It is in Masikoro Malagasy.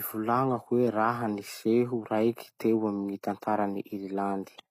mivolagna hoe raha-niseho raiky teo amy gny tantaran'i Irlandy?